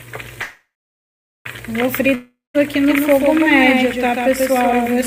Vou fritando aqui no fogo médio, tá, pessoal? E vou escorrer